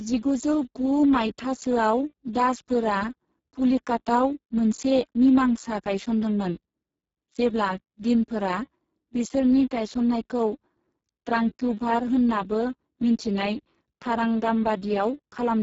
जिग'जौ गु माइथासोआव दाचफोरा पुलिकाताव मोनसे मिमांसा गायसनदोंमोन, जेब्ला देनफोरा बिसोरनि गायसननायखौ त्रांक्युभार होननाबो मिन्थिजानाय थारांगामबादियाव खालामदोंमोन।